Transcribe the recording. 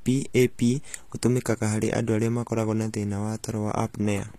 CPAP ũtũmĩkaga harĩ andũ arĩa makoragwo na thĩna wa toro wa apnea.